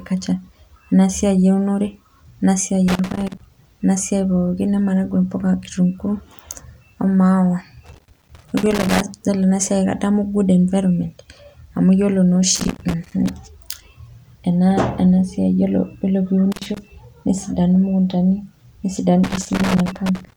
agriculture , enasiai eunore , enasiai orpayiek, enasiai pookin emaharagwe, impuka , kitunguu oomauwa . Niaku yiolo paadol enasiai kadamu good environment, amu iyiolo naa oshi enasiai, yiolo pii iunisho neesidanu mukundani , neesidanu dii siinenye enkang